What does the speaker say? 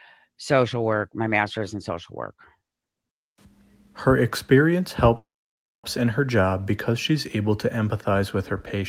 social work, my master's in social work. Her experience helps in her job because she's able to empathize with her